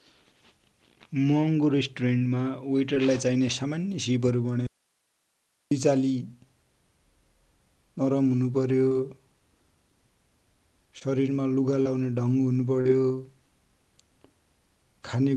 महङो रेस्टुरेन्ट मा वेटर लाइ चाइने सामान्य सिप हरु भन्या चालि नरम हुनु पर्यो, सरिर मा लुगा लगौने ढङ हुनु पर्यो, खानेकुरा